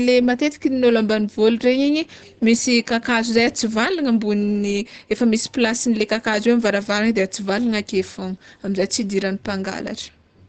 matetiky ny ôlo ambanivolo regny igny misy kakazo zay tsivalana ambonin'ny, efa misy plasenle kakazo eo amy varavarana de atsivala ake fôgna amizay tsy hidiran'ny mpangalatra.